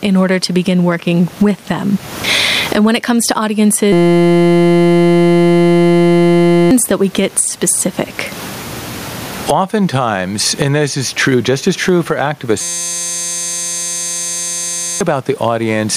in order to begin working with them. And when it comes to audiences, recommends that we get specific. Oftentimes, and this is true, just as true for activists about the audience